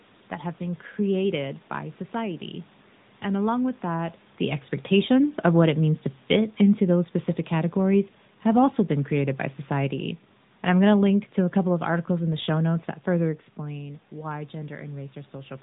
that have been created by society. And along with that, the expectations of what it means to fit into those specific categories have also been created by society. And I'm going to link to a couple of articles in the show notes that further explain why gender and race are social